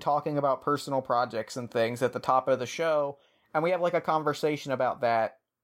talking about personal projects and things at the top of the show, and we have like a conversation about that